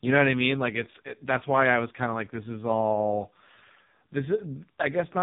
You know what I mean? Like it's it, that's why I was kind of like this is all this is, I guess